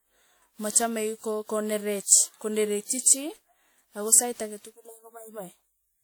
machamei ko- konerech konerekchi chii ako sait ake tukul kopaipai,